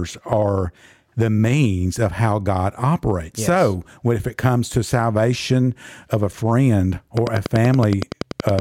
are the means of how God operates. Yes. So, what if it comes to salvation of a friend or a family uh,